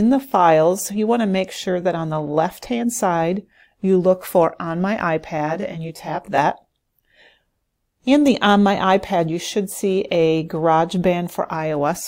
the files, you want to make sure that on the left-hand side, you look for On My iPad and you tap that. In the On My iPad, you should see a GarageBand for iOS